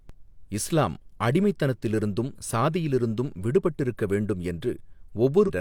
இஸ்லாம் அடிமைத்தனத்திலிருந்தும் சாதியிலிருந்தும் விடுபட்டிருக்க வேண்டும் என்று ஒவ்வொருவரும் கருதுகின்றனர்.